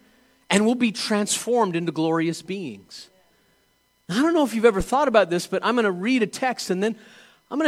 and will be transformed into glorious beings. I don't know if you've ever thought about this, but I'm going to read a text and then I'm going